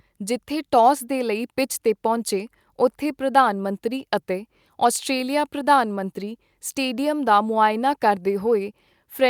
ਜਿੱਥੇ ਟੌਸ ਦੇ ਲਈ ਪਿੱਚ ਤੇ ਪਹੁੰਚੇ, ਉੱਥੇ ਪ੍ਰਧਾਨ ਮੰਤਰੀ ਅਤੇ ਆਸਟ੍ਰੇਲਿਆ ਪ੍ਰਧਾਨ ਮੰਤਰੀ ਸਟੇਡੀਅਮ ਦਾ ਮੁਆਇਨਾ ਕਰਦੇ ਹੋਏ